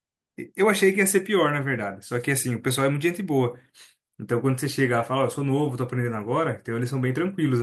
Eu achei que ia ser pior, na verdade. Só que, assim, o pessoal é muito gente boa. Então, quando você chega e fala, ó, eu sou novo, tô aprendendo agora, então eles são bem tranquilos,